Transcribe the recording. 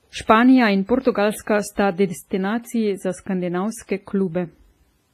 Španija in Portugalska sta destinaciji za skandinavske klube.